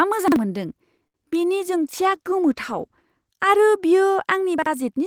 मोजां मोन्दों! बेनि जोंथिया गोमोथाव, आरो बेयो आंनि बाजेटनि